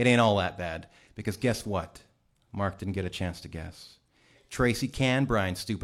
it ain't all that bad, because guess what? Mark didn't get a chance to guess. Tracy can Brian's stupid